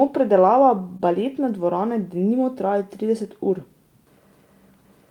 predelava baletne dvorane, denimo, traja trideset ur.